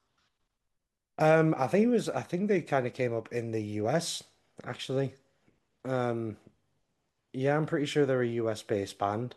Um, I think it was. I think they kind of came up in the US, actually. Yeah, I'm pretty sure they're a US based band.